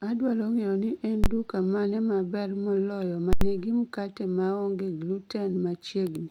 Adwaro ng'eyo ni en duka mane maber moloyo ma nigi mkate maongee gluten machiegni